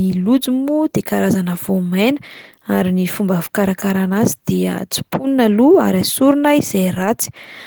lojy moa dia karazana voamaina ary ny fomba fikarakarana azy dia tsimponina aloha ary asorina izay ratsy,